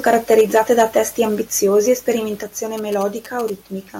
caratterizzate da testi ambiziosi e sperimentazione melodica o ritmica.